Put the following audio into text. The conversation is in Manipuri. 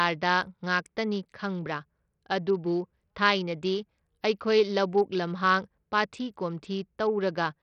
ꯕꯖꯥꯔꯗ ꯉꯥꯛꯇꯅꯤ ꯈꯪꯕ꯭ꯔꯥ, ꯑꯗꯨꯕꯨ ꯊꯥꯏꯅꯗꯤ ꯑꯩꯈꯣꯏ ꯂꯧꯕꯨꯛ ꯂꯝꯍꯥꯡ, ꯄꯥꯠꯊꯤ ꯀꯣꯝꯊꯤ ꯇꯧꯔꯒ